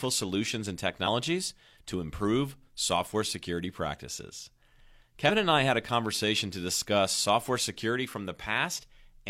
solutions and technologies to improve software security practices. Kevin and I had a conversation to discuss software security from the past